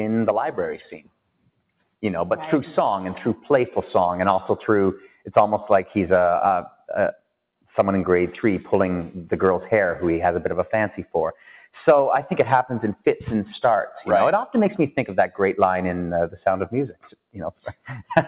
in the library scene you know, but right. through song and through playful song and also through, it's almost like he's a, a, a, someone in grade three pulling the girl's hair who he has a bit of a fancy for. So I think it happens in fits and starts, you right. know. It often makes me think of that great line in uh, The Sound of Music, you know,